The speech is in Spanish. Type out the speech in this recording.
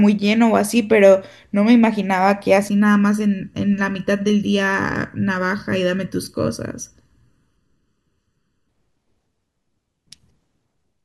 muy lleno o así, pero no me imaginaba que así nada más en, en la mitad del día navaja y dame tus cosas.